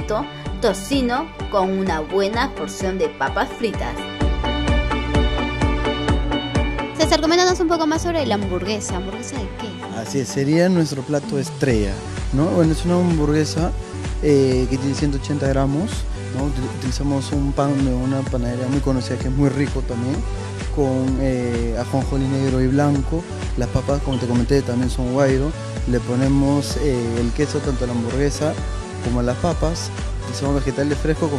frito, tocino con una buena porción de papas fritas. César, coméntanos un poco más sobre la hamburguesa. ¿Hamburguesa de qué? Así sería nuestro plato estrella. ¿no? Bueno, es una hamburguesa eh, que tiene 180 gramos. Utilizamos un pan de una panadería muy conocida que es muy rico también, con eh, ajonjolí negro y blanco. Las papas, como te comenté, también son guairo. Le ponemos eh, el queso tanto a la hamburguesa como a las papas son vegetales frescos como